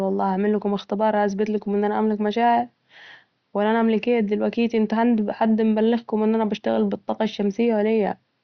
والله ، اعملكم اختبار يثبتلكم أني املك مشاعر، ولا أنا أملك ايه دلوكيتي انتوا حد مبلغكم اني بشتغل بالطاقه الشمسيه ولا أية